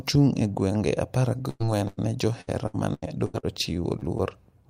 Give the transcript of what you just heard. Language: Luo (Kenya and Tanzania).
ochung’ e gwenge 14 ne johera ma ne dwaro chiwo luor